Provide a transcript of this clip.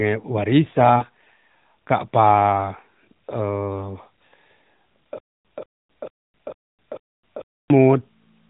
warisa ka p dedamut